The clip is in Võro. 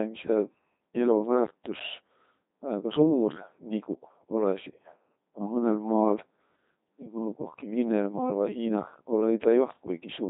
inemise elo väärtüs väega suur. Niguq olõsiq. A mõnõl maal, nigu kohki Vinnemaal vai Hiinah olõ-õi tä joht kuigi